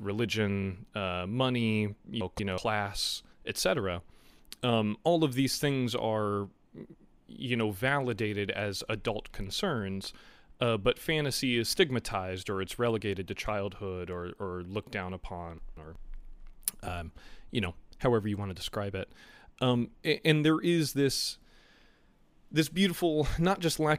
religion, uh, money, you know, class, etc. Um, all of these things are, you know, validated as adult concerns, uh, but fantasy is stigmatized or it's relegated to childhood or, or looked down upon or, um, you know, however you want to describe it. Um, and there is this this beautiful, not just lack